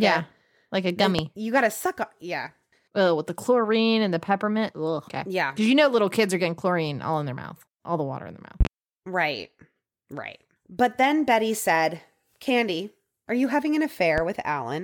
yeah, a, like a gummy. You got to suck. yeah. Oh, with the chlorine and the peppermint. Ugh, okay. Yeah. Because you know, little kids are getting chlorine all in their mouth, all the water in their mouth. Right. Right. But then Betty said, "Candy, are you having an affair with Alan?"